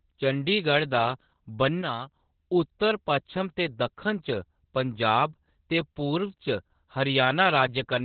चंडीगढ़ दा बन्ना उत्तर, पच्छम ते दक्खन च पंजाब ते पूरब च हरियाणा राज्य